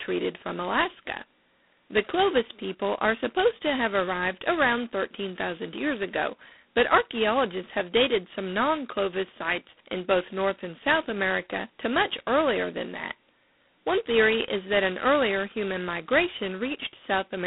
retreated from Alaska. The Clovis people are supposed to have arrived around 13,000 years ago, but archaeologists have dated some non Clovis sites in both North and South America to much earlier than that. One theory is that an earlier human migration reached South